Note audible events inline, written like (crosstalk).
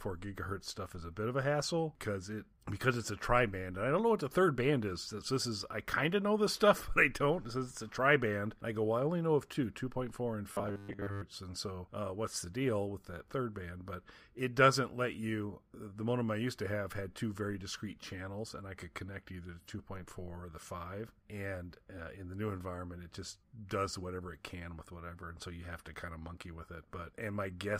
gigahertz stuff is a bit of a hassle because it because it's a tri band. And I don't know what the third band is. this is, I kind of know this stuff, (laughs) but I don't. says it's a tri band, I go, well, I only know of two, 2.4 and 5 gigahertz. And so, uh, what's the deal with that third band? But it doesn't let you, the modem I used to have had two very discrete channels, and I could connect either the 2.4 or the 5. And uh, in the new environment, it just does whatever it can with whatever. And so you have to kind of monkey with it. But, and my guess